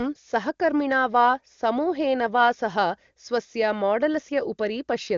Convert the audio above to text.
सहकर्मिणा वा समूहेन वा सह स्वस्य मॉडलस्य उपरि पश्यन्तु।